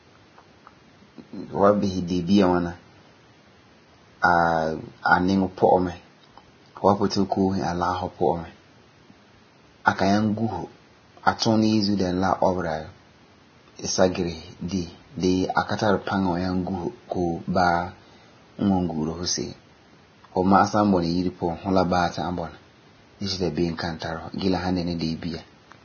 gee deebia a ka tari paŋa n was nyaŋɛ gu fu koo baa n was gu'ura fu se'em la. Fu ma'a san bɔna yire puan la baa ma'a ta'am bɔna gee ti dabeem kan tara fu gee la san dɛna deebia